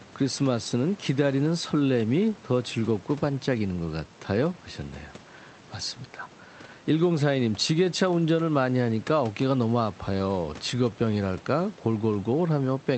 크리스마스는 기다리는 설렘이 더 즐겁고 반짝이는 것 같아요. 하셨네요. 맞습니다. 1042님, 지게차 운전을 많이 하니까 어깨가 너무 아파요. 직업병이랄까? 골골골 하며